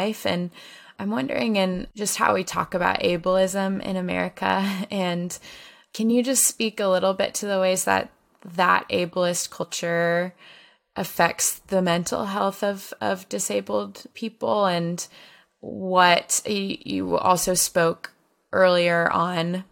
life and I'm wondering in just how we talk about ableism in America and can you just speak a little bit to the ways that that ableist culture affects the mental health of of disabled people and what you also spoke earlier on